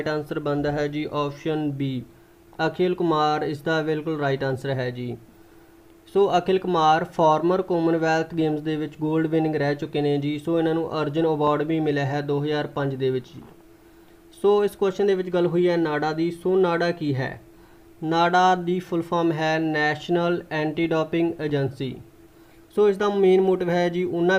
answer ਬੰਦਾ ਹੈ ਜੀ ਆਪਸ਼ਨ ਬੀ ਅਖਿਲ ਕੁਮਾਰ ਇਸ ਦਾ ਬਿਲਕੁਲ ਰਾਈਟ ਆਨਸਰ ਹੈ ਜੀ so Akhil Kumar former Commonwealth Games ਦੇ ਵਿੱਚ 골ਡ ਵਿਨਿੰਗ ਰਹਿ ਚੁੱਕੇ ਨੇ ਜੀ ਸੋ ਇਹਨਾਂ ਨੂੰ ਅਰਜਨ ਅਵਾਰਡ ਵੀ ਮਿਲਿਆ ਹੈ 2005 ਦੇ ਵਿੱਚ ਸੋ ਇਸ ਕੁਐਸਚਨ ਦੇ ਵਿੱਚ ਗੱਲ ਹੋਈ ਹੈ ਨਾੜਾ ਦੀ ਸੋ ਨਾੜਾ ਕੀ ਹੈ ਨਾੜਾ ਦੀ ਫੁੱਲ ਫਾਰਮ ਹੈ national anti doping agency so ਇਸ ਦਾ ਮੇਨ ਮੋਟਿਵ ਹੈ ਜੀ ਉਹਨਾਂ